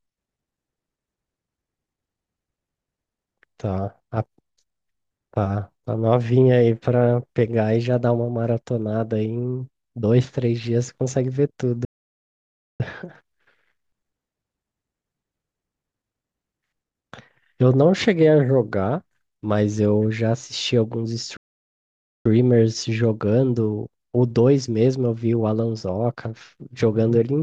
Tá, a- tá, tá novinha aí pra pegar e já dar uma maratonada aí em dois, três dias, você consegue ver tudo. Eu não cheguei a jogar, mas eu já assisti alguns streamers jogando. O 2 mesmo, eu vi o Alan Zoca f- jogando ele